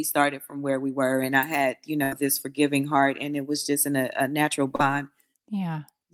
started from where we were and I had, you know, this forgiving heart and it was just an, a, a natural bond. Yeah.